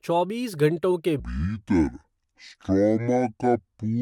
चौबीस घंटों के भीतर स्ट्रोमा का